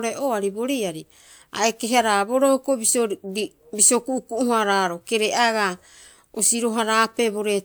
oo'ore oari bo riari, a eke- haraa boroo. Hioko'i bisio ku'uku'u- haararoo, kere'agaa, o siro- haraape bo